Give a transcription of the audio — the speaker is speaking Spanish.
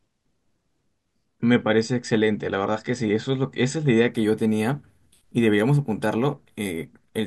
Me parece excelente, la verdad es que sí, eso es lo, esa es la idea que yo tenía y deberíamos apuntarlo. eh, el